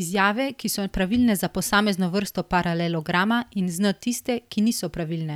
izjave, ki so pravilne za posamezno vrsto paralelograma, in z N tiste, ki niso pravilne.